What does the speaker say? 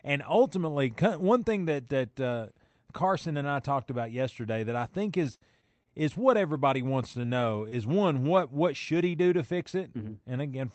And ultimately, one thing that that uh, Carson and I talked about yesterday that I think is is what everybody wants to know is one what what should he do to fix it? Mm-hmm. And again,